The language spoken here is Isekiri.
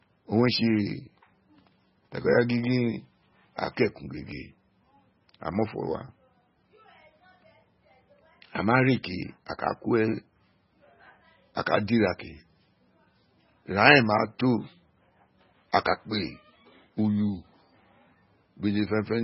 owun re tse ti a ka gin gin kin ekun gege a mu ofo we waa a ma re ke a ka ko ee a ka di ira ke ira eren ma to dede fene fene